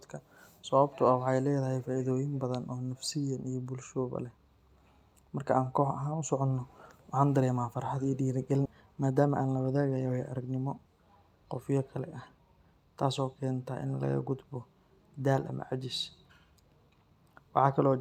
sababtoo ah waxay leedahay faa’iidooyin badan oo nafsiyan iyo bulshoba leh. Marka aan koox ahaan u socono, waxaan dareemaa farxad iyo dhiirigelin maadaama aan la wadaagayo waayo-aragnimo qofyo kale ah, taas oo keenta in laga gudbo daal ama caajis. Waxa kale oo